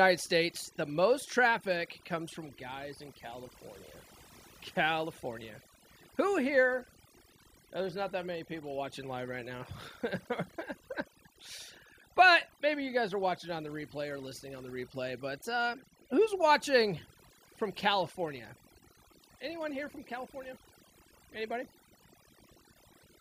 United States, the most traffic comes from guys in California. California. Who here? Oh, there's not that many people watching live right now. but maybe you guys are watching on the replay or listening on the replay. But uh, who's watching from California? Anyone here from California? Anybody?